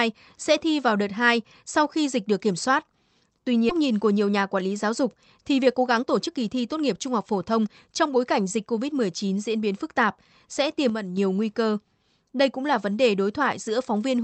sẽ thi vào đợt 2 sau khi dịch được kiểm soát. Tuy nhiên, nhìn của nhiều nhà quản lý giáo dục, thì việc cố gắng tổ chức kỳ thi tốt nghiệp trung học phổ thông trong bối cảnh dịch COVID-19 diễn biến phức tạp sẽ tiềm ẩn nhiều nguy cơ. Đây cũng là vấn đề đối thoại giữa phóng viên